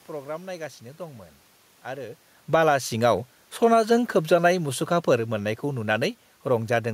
Programme नायगासिनो दंमोन आरो बाला सिङाव सनाजों खोबजानाय मुसुखाफोर मोन्नायखौ नुनानै रंजादोंमोन।